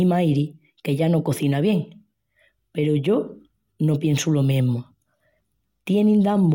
mairi que ya no cozina bien, peru yo no piensu lo mesmu. Tienin dambus